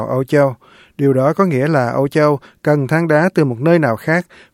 Âu Châu – Điều đó có nghĩa là Âu Châu cần than đá từ một nơi nào khác